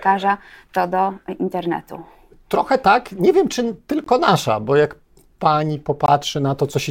lekarza, to do internetu. Trochę tak. Nie wiem, czy tylko nasza, bo jak pani popatrzy na to, co się